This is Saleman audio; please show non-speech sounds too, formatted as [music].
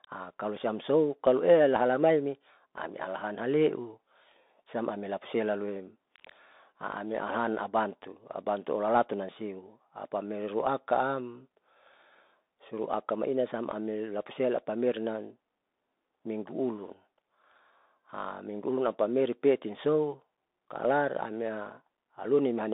[hesitation] kalo siam so kaloela lahalamai ami alahan aleu siam amilapsela lui amialahan labantu, abantu olalatunam siu apa ameriloakaam suru akamainasa mari loi lapusiem lapamerinam ini ulun [hesitation] niulun apameri ipeetisou kalar amia lunin